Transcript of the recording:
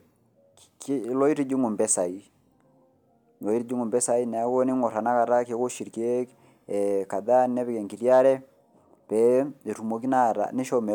loutijingu mpisai neaku tiningor tanakata keosh irkiek aare petumoki nisho